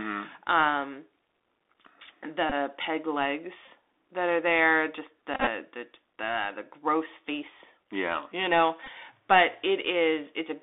Mm-hmm. Um, the peg legs that are there, just the the the, the gross face. Yeah. You know, but it is it's a